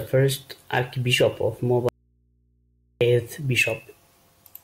first Archbishop of Mobile eighth bishop.